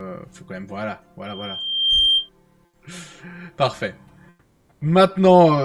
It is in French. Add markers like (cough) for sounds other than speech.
faut quand même... Voilà, voilà, voilà. (laughs) Parfait. Maintenant, euh,